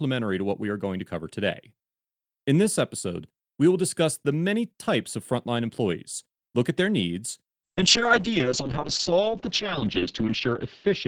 complementary to what we are going to cover today. In this episode, we will discuss the many types of frontline employees, look at their needs, and share ideas on how to solve the challenges to ensure efficient